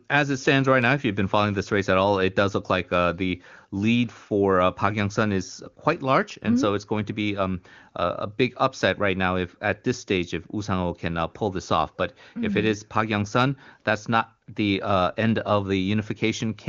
as it stands right now, if you've been following this race at all, it does look like uh, the lead for uh, Park Young Sun is quite large, and mm-hmm. so it's going to be um, a, a, big upset right now. If at this stage, if Usang sang can uh, pull this off, but mm-hmm. if it mm-hmm. is Park Young Sun, that's not the uh, end of the unification